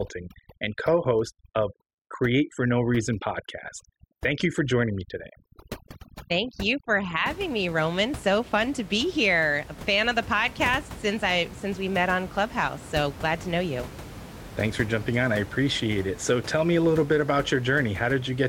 and co host of Create for No Reason podcast. Thank you for joining me today. Thank you for having me, Roman. So fun to be here. A fan of the podcast since I since we met on Clubhouse. So glad to know you. Thanks for jumping on. I appreciate it. So tell me a little bit about your journey. How did you get